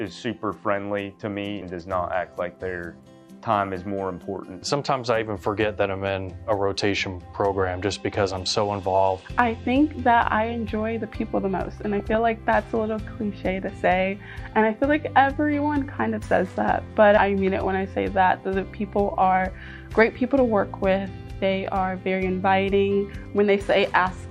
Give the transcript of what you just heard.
is super friendly to me and does not act like they're time is more important. Sometimes I even forget that I'm in a rotation program just because I'm so involved. I think that I enjoy the people the most, and I feel like that's a little cliche to say, and I feel like everyone kind of says that, but I mean it when I say that, that the people are great people to work with, they are very inviting. When they say ask